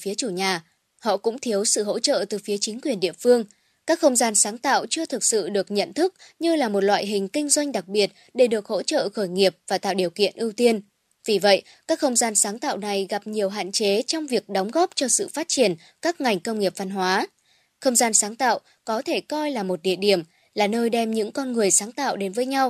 phía chủ nhà. Họ cũng thiếu sự hỗ trợ từ phía chính quyền địa phương – các không gian sáng tạo chưa thực sự được nhận thức như là một loại hình kinh doanh đặc biệt để được hỗ trợ khởi nghiệp và tạo điều kiện ưu tiên. Vì vậy, các không gian sáng tạo này gặp nhiều hạn chế trong việc đóng góp cho sự phát triển các ngành công nghiệp văn hóa. Không gian sáng tạo có thể coi là một địa điểm, là nơi đem những con người sáng tạo đến với nhau.